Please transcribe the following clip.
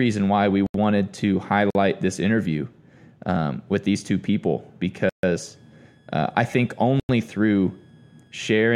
reason why we wanted to highlight this interview um, with these two people, because uh, I think only through sharing